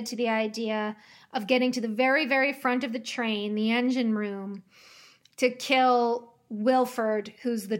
to the idea of getting to the very, very front of the train, the engine room, to kill Wilford, who's the